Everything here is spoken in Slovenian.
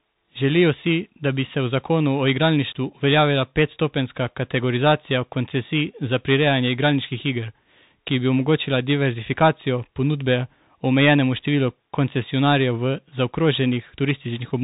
Želijo si, da bi se v zakonu o igralništvu uveljavila petstopenjska kategorizacija koncesij za prirejanje igralniških iger, ki bi omogočala diverzifikacijo ponudbe omejenemu številu koncesionarjev v zaokroženih turističnih